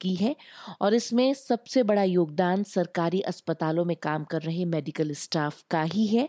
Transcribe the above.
की है और इसमें सबसे बड़ा योगदान सरकारी अस्पतालों में काम कर रहे मेडिकल स्टाफ का ही है